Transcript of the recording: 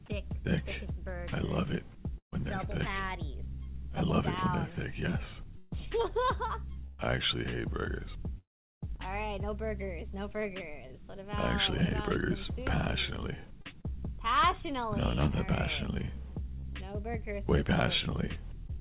Thick, thick, thickest burger. I love it when they're Double thick. patties. I love down. it when they're thick. Yes. I actually hate burgers. All right, no burgers, no burgers. What about? I actually hate burgers passionately. Passionately. No, not that passionately. No burgers. Way passionately.